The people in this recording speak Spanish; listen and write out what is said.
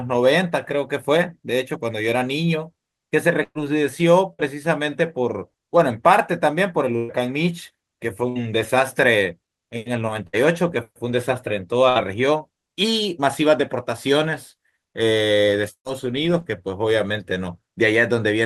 90 creo que fue, de hecho, cuando yo era niño, que se recrudeció precisamente por, bueno, en parte también por el huracán Mitch, que fue un desastre en el 98, que fue un desastre en toda la región, y masivas deportaciones eh, de Estados Unidos, que pues obviamente no, de allá es donde viene